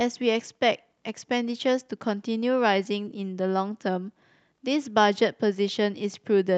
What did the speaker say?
as we expect expenditures to continue rising in the long term this budget position is prudent